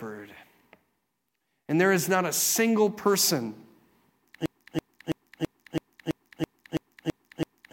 And there is not a single person in